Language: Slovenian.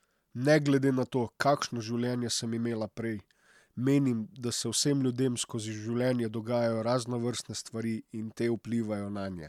Ne glede na to, kakšno življenje sem imela prej, menim, da se vsem ljudem skozi življenje dogajajo raznovrstne stvari in te vplivajo nanje.